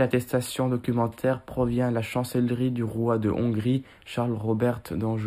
attestation documentaire provient la chancellerie du roi de Hongrie, Charles-Robert d'Anjou.